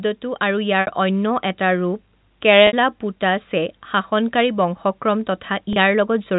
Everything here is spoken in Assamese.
শব্দটো আৰু ইয়াৰ অন্য এটা ৰূপ কেৰালাপুটাসএ শাসনকাৰী বংশক্ৰম তথা ইয়াৰ লগত